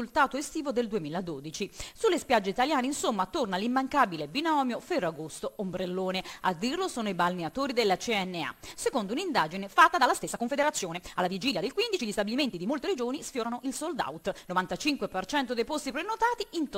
risultato estivo del 2012. Sulle spiagge italiane insomma torna l'immancabile binomio Ferragosto-Ombrellone, a dirlo sono i balneatori della CNA secondo un'indagine fatta dalla stessa Confederazione. Alla vigilia del 15 gli stabilimenti di molte regioni sfiorano il sold out, 95% dei posti prenotati in